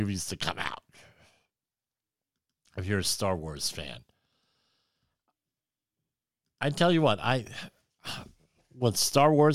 movies to come out. If you're a Star Wars fan, I tell you what, I with Star Wars